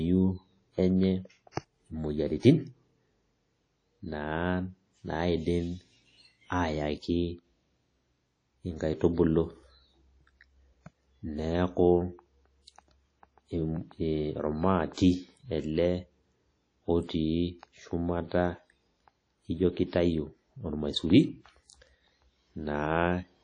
enye imoyiaritin, naa naidim ayaki inkaitubulu. Neeku ormaati ele otii shumata ijo kitayu ormaisuri, naa